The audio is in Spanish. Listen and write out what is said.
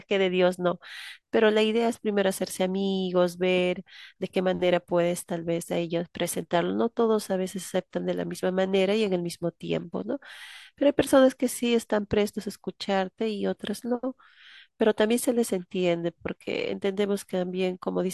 que de Dios no. Pero la idea es primero hacerse amigos, ver de qué manera puedes tal vez a ellos presentarlo. No todos a veces aceptan de la misma manera y en el mismo tiempo, ¿no? Pero hay personas que sí están prestos a escucharte y otras no pero también se les entiende porque entendemos que también, como dice